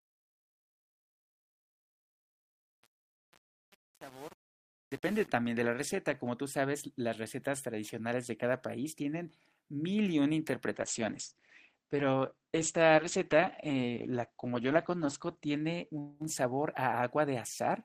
Entonces, eh, por eso se le llama pan de muerto y tiene un sabor, depende también de la receta. Como tú sabes, las recetas tradicionales de cada país tienen mil y una interpretaciones. Pero esta receta, eh, la, como yo la conozco, tiene un sabor a agua de azahar,